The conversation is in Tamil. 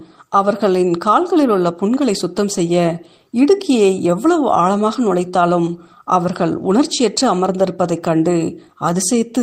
அவர்களின் கால்களில் உள்ள புண்களை சுத்தம் செய்ய இடுக்கியை எவ்வளவு ஆழமாக நுழைத்தாலும் அவர்கள் உணர்ச்சியற்று அமர்ந்திருப்பதைக் கண்டு அதிசயித்து